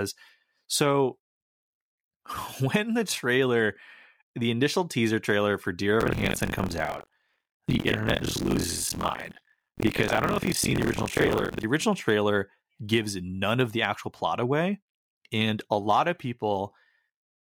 So when the trailer, the initial teaser trailer for Dear Evan Hansen comes out, the internet just loses its mind. Because I don't know if you've seen the original trailer, but the original trailer gives none of the actual plot away. And a lot of people.